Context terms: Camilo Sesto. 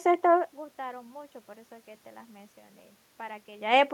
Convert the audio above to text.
Sesto gustaron mucho, por eso es que te las mencioné. Para aquella época